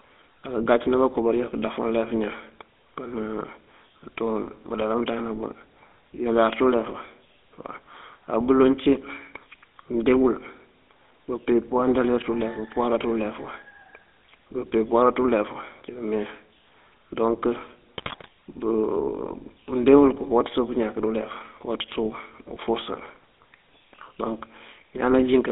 Mëgáacëna bá bankoo bëreer kul kadáafan ulef ñaan. Kon cúun bandeela bëmënţandana bun yëlaţa ţí ulefu waw. Á bëloŋ cí budee bul kapee puwáanţënar ţí ulefu bupee pëwará ţí ulefu, bupee pëwará ţí ulefu. Doonk bundee wul kuwáaţësu pëñaak ţí ulefu, kuwáaţësu uforësa. Doonk ñaan najín aká